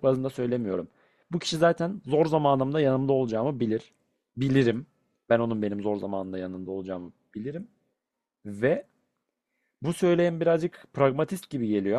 bazında söylemiyorum. Bu kişi zaten zor zamanımda yanımda olacağımı bilir. Bilirim. Ben onun benim zor zamanımda yanında olacağımı bilirim. Ve bu söyleyen birazcık pragmatist gibi geliyor